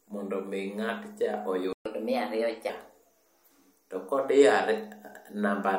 mondo mi ng'atcha oyud miariyocha. To kodiyo namba